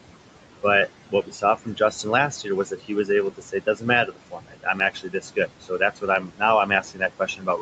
but what we saw from Justin last year was that he was able to say, "Doesn't matter the format. I'm actually this good." So that's what I'm now. I'm asking that question about Roman